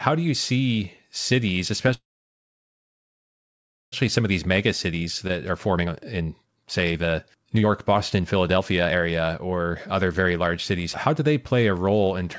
how do you see cities, especially some of these mega cities that are forming uh, in say the New York, Boston, Philadelphia area, or other very large cities, how do they play a role in